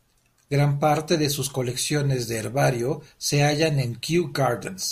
Gran parte de sus colecciones de herbario se hallan en Kew Gardens